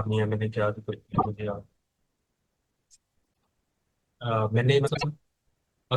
नहीं है मैंने क्या जिक्र किया मुझे याद अ, मैंने मतलब